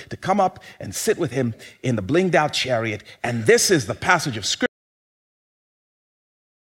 to come up and sit with him in the blinged out chariot. And this is the passage of scripture